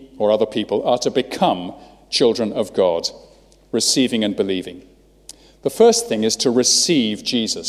or other people are to become children of God receiving and believing. The first thing is to receive Jesus,